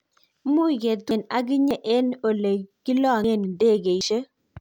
much ketuyien ak inye eng' ole kilong'en ndegesiek